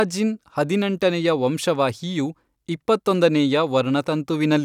Collagen ಹದಿನೆಂಟನೆಯ ವಂಶವಾಹಿಯು, ಇಪ್ಪತ್ತೊಂದನೇಯ ವರ್ಣತಂತುವಿನಲ್ಲಿದೆ.